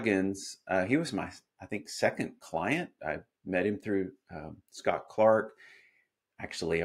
Huggins. Uh, he was my, I think, second client. I met him through um, Scott Clark actually